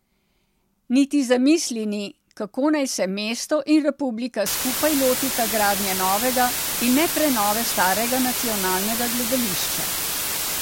Niti zamisli ni, kako naj se mesto in republika skupaj lotita gradnje novega, in ne prenove starega nacionalnega gledališča.